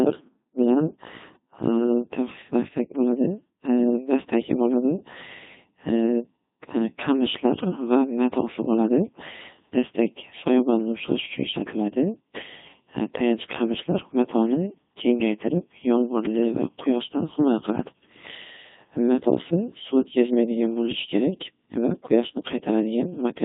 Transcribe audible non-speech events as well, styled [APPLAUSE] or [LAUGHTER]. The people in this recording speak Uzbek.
bilan [HESITATION] tavsiflasak bo'ladi. [HESITATION] Dastaki bo'ladi. [HESITATION] Qamishlar va matosi bo'ladi. Dastak soyabonni ushlash uchun ishlatiladi. [HESITATION] Tayanch qamishlar matoni yomg'irli va quyoshdan himoya qiladi. [NOISE] Matosi suv o'tkazmaydigan bo'lishi kerak va quyoshni qaytaradigan